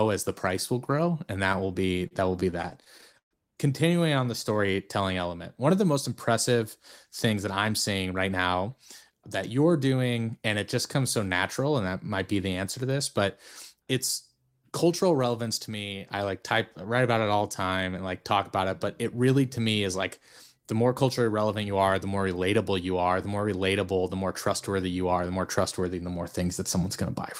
as the price will grow, and that will be that will be that. Continuing on the storytelling element, one of the most impressive things that I'm seeing right now that you're doing, and it just comes so natural, and that might be the answer to this, but it's cultural relevance to me. I like type write about it all time and like talk about it, but it really to me is like the more culturally relevant you are, the more relatable you are, the more relatable, the more trustworthy you are, the more trustworthy, the more things that someone's going to buy